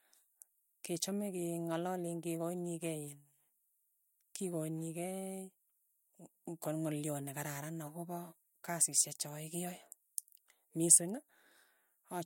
kechame keng'alale kekochinikei iin kikoinikeiiuu ko ng'alio nekararan amu ka kasishek choe keyae, mising,